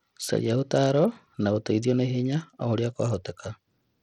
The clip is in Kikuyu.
Caria ũtaaro na ũteithio naihenya o ũrĩa kwahoteka